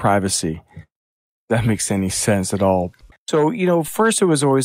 privacy that makes any sense at all so you know first it was always